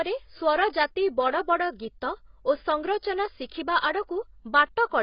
ପରେ, ସ୍ୱରଜାତି ବଡ଼ବଡ଼ ଗୀତ ଓ ସଂରଚନା ଶିଖିବା ଆଡକୁ ବାଟ